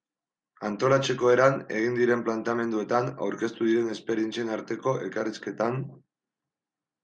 Antolatzeko eran, egin diren planteamenduetan, aurkeztu diren esperientzien arteko elkarrizketan...